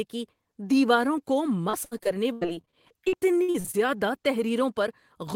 کی دیواروں کو مسخ کرنے والی اتنی زیادہ تحریروں پر